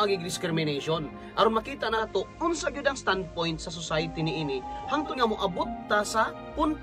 agi discrimination. Aron makita nato unsa gyud ang standpoint sa society niini hangtod nga moabot ta sa punto